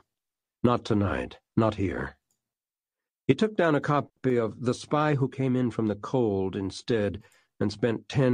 Not tonight, not here. He took down a copy of The Spy Who Came In From the Cold instead and spent ten